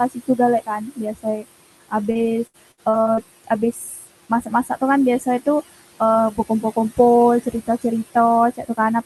situ galek kan biasoe abes e abes masak masak tu kan biaso e tu bekompol kompol cerito cerito cak tu kan